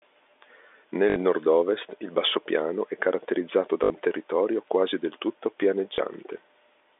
Nel nord-ovest il bassopiano è caratterizzato da un territorio quasi del tutto pianeggiante.